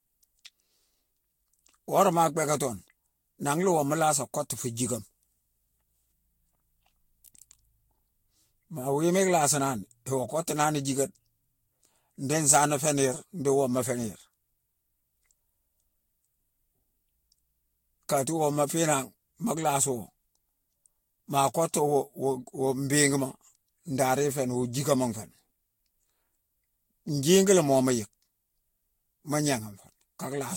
Worama a bhéckatoni, nanghna woma laasa kottu fu jickama. Ma wima i laasinani, i wa kottunani jicka dé: ndi nsaana fé niir, ndi woma fé niir. Katung woma fiina, mu lhaso, ma kotto-wo-wo-wo mbighima ndari ifé ni, wu jickama nfé ni. Njiigi la mo mu yick, mu gnéghafo ni, ka lhaaso.